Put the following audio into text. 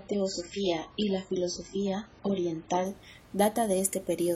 teosofía y la filosofía oriental data de este periodo.